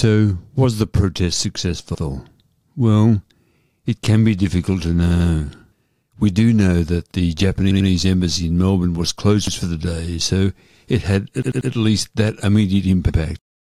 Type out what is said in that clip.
so, was the protest successful? Well, it can be difficult to know. We do know that the Japanese embassy in Melbourne was closed for the day, so it had at least that immediate impact.